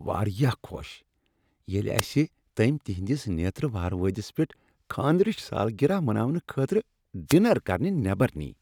واریاہ خوش ییٚلہ اسہ تٔمۍ تہنٛدِس نیترٕ ووہروٲدِس پیٹھ خانٛدرٕچ سالگرہ مناونہٕ خٲطرٕ ڈنر کرنہ نیبر نیہ۔